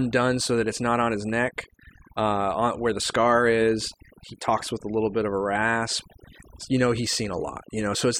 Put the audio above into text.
undone so that it's not on his neck uh, on, where the scar is he talks with a little bit of a rasp you know he's seen a lot you know so it's